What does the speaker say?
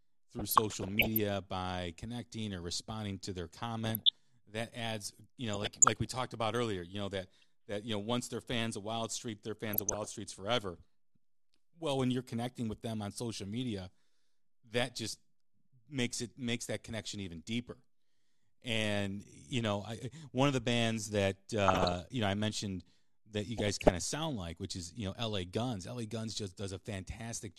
through social media by connecting or responding to their comment, that adds, you know, like like we talked about earlier, you know, that that you know once they're fans of Wildstreet, they're fans of Wildstreets forever. Well, when you're connecting with them on social media, that just makes it makes that connection even deeper. And you know, I, one of the bands that uh, you know I mentioned that you guys kind of sound like, which is you know L.A. Guns. L.A. Guns just does a fantastic